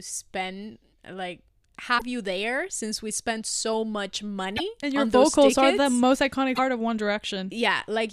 spend like have you there since we spent so much money and your vocals are the most iconic part of one direction yeah like